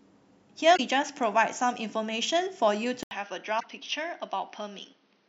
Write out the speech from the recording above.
here we just provide some information for you to have a draft picture about perming